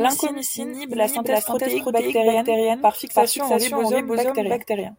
lincomycine inhibe la synthèse protéique bactérienne par fixation au ribosome bactérien.